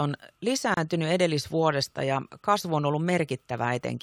on lisääntynyt edellisvuodesta ja kasvu on ollut merkittävä etenkin